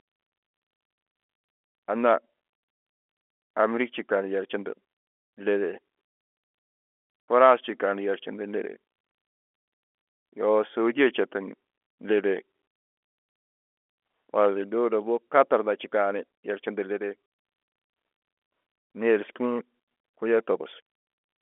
anna Amîrik čîkã yerčundu, lidi, Hurans čîka ni yerčundu lidi, yoo Sòudie četu ni lidi, mazun, dôula bu Katar na čîkã ni yerčundu lidi, nû êriski-ĩ kuyo togus,